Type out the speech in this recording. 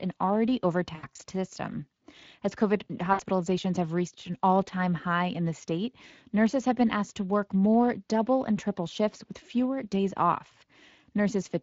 an already overtaxed system. As COVID hospitalizations have reached an all time high in the state, nurses have been asked to work more double and triple shifts with fewer days off. Nurses'